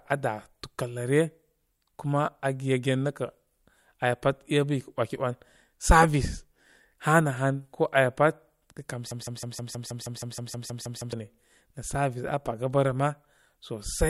ga dā tukəl lə ryə. Kuma aa gegen nə' kə' aya pat e'bə i kə 'wakewan. Service hanə han ko aya pad kə' kamshe bone nə service aa paga bə rə mā sosai.